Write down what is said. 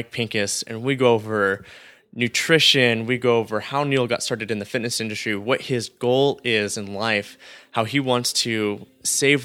Pincus. And we go over nutrition, we go over how Neal got started in the fitness industry, what his goal is in life, how he wants to save